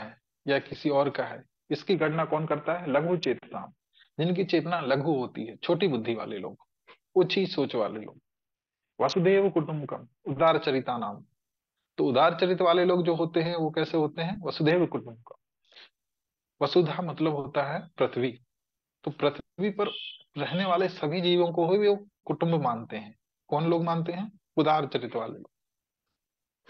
है या किसी और का है इसकी गणना कौन करता है लघु चेतसाम जिनकी चेतना लघु होती है छोटी बुद्धि वाले लोग ऊंची सोच वाले लोग वसुदेव कुटुंबकम उदार चरिता नाम तो उदार चरित वाले लोग जो होते हैं वो कैसे होते हैं वसुदेव कुटुंबकम वसुधा मतलब होता है पृथ्वी तो पृथ्वी पर रहने वाले सभी जीवों को ही वो कुटुंब मानते हैं कौन लोग मानते हैं उदार चरित वाले लोग